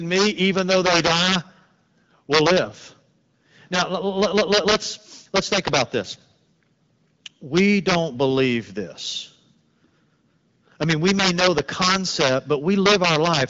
me, even though they die, will live. Now, let's, let's think about this. We don't believe this. I mean, we may know the concept, but we live our life